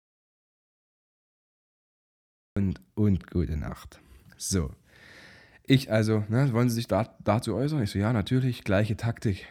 und, und gute Nacht. So. Ich also, ne, wollen Sie sich da, dazu äußern? Ich so, ja, natürlich, gleiche Taktik.